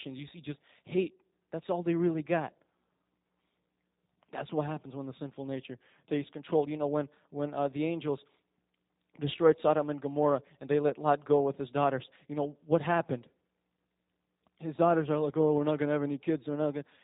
You see just hate. That's all they really got. That's what happens when the sinful nature takes control. You know, when, when uh, the angels destroyed Sodom and Gomorrah and they let Lot go with his daughters, you know, what happened? His daughters are like, oh, we're not going to have any kids. They're not going